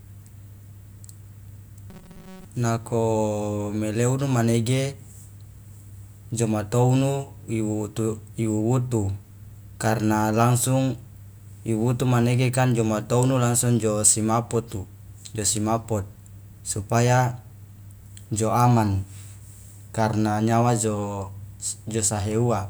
nako meleunu manege joma tounu iwuwutu iwuwutu karna langsung iwuwutu manege kan joma tounu langsung jo simaputu jo si simapot supaya jo aman karna nyawa jo jo sahe uwa